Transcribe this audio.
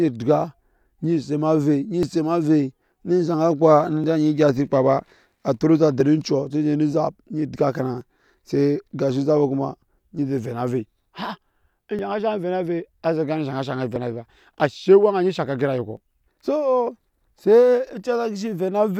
ni gya ni ze eme avei, nyi ze eme avei eni eshee aga kpaa ni sa nyi egya oŋke su kpaa ba a tot ozap den onau se a je yen ozap ni gya kuma ni je vena avei eshe aga eshan a vena avei eni sa gani egya oŋke sa shaŋ a je vena aveis ba ashe owɛŋa ni shaŋke ageraŋ ayɔkɔ soo se ocɛɛ sa gishi